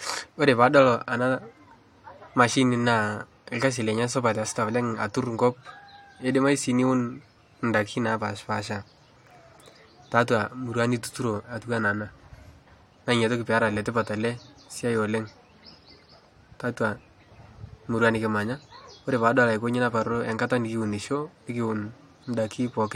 ore pee adol mashini naa esiai supata eesita atur kop nidimayu si niun dakin napashipasha tiatua kurma nituturo atua nena na ina toki pera letipat ele siai oooleng tiatua murua nikitii nikimanya3. Ore pee adol naparu ekata nikiunisho nikiun daki pooki